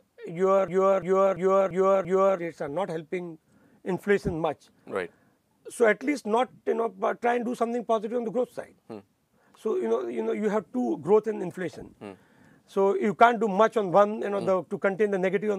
your rates are not helping inflation much. Right. So at least not, you know, try and do something positive on the growth side. Hmm. So, you know, you know, you have two growth and inflation. So you can't do much on one, you know, the, hmm. to contain the negative on